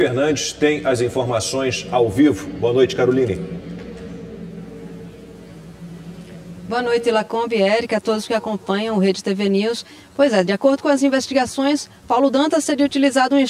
Fernandes tem as informações ao vivo. Boa noite, Caroline. Boa noite, Lacombe, Érica, a todos que acompanham o Rede TV News. Pois é, de acordo com as investigações, Paulo Dantas teria utilizado um